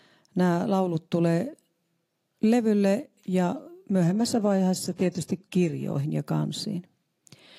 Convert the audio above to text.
nämä laulut tulee levylle ja myöhemmässä vaiheessa tietysti kirjoihin ja kansiin.